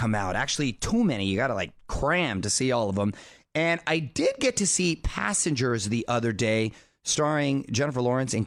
come out. Actually, too many. You got to like cram to see all of them. And I did get to see Passengers the other day, starring Jennifer Lawrence and